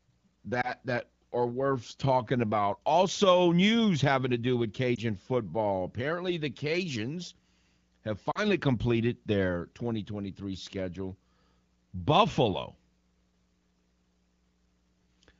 that that are worth talking about. Also, news having to do with Cajun football. Apparently, the Cajuns have finally completed their 2023 schedule. Buffalo.